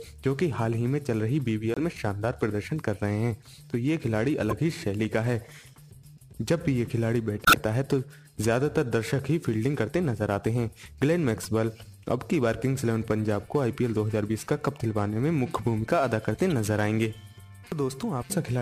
जो कि हाल ही में चल रही बीबीएल में शानदार प्रदर्शन कर रहे हैं तो ये खिलाड़ी अलग ही शैली का है जब भी ये खिलाड़ी बैटिंग करता है तो ज़्यादातर दर्शक ही फील्डिंग करते नजर आते हैं ग्लेन मैक्सवेल अब की बार किंग्स इलेवन पंजाब को आईपीएल 2020 का कप दिलवाने में मुख्य भूमिका अदा करते नजर आएंगे तो दोस्तों आपका